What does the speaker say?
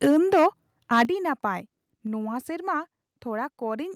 ᱟᱹᱱ ᱫᱚ ᱟᱹᱰᱤ ᱱᱟᱯᱟᱭ ! ᱱᱚᱣᱟ ᱥᱮᱨᱢᱟ ᱛᱷᱚᱲᱟ ᱠᱚᱨᱤᱧ